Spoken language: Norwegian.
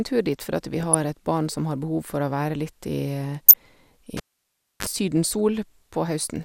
tur dit, for at vi har et barn som har behov for å være litt i Sydens sol på høsten.